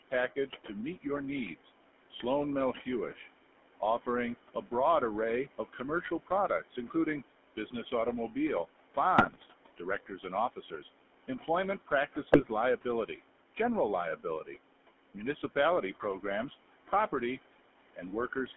package to meet your needs. Sloan Melhuish, offering a broad array of commercial products, including business automobile, bonds, directors and officers, employment practices liability, general liability, municipality programs, property, and workers'